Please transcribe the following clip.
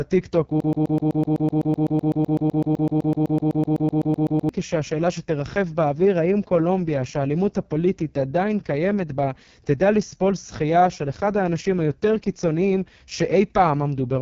בטיקטוק, הוא כשהשאלה שתרחף באוויר, האם קולומביה, שהאלימות הפוליטית עדיין קיימת בה, תדע לסבול שחייה של אחד האנשים היותר קיצוניים שאי פעם עמדו